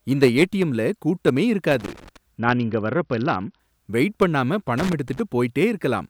இந்த ஏடிஎம்ல கூட்டமே இருக்காது, நான் இங்க வர்றப்பலாம் வெயிட் பண்ணாம பணம் எடுத்துட்டு போயிட்டே இருக்கலாம்.